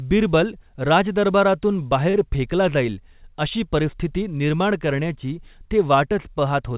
बिरबल राजदरबारातून बाहेर फेकला जाईल, अशी परिस्थिती निर्माण करण्याची ते वाटच पहात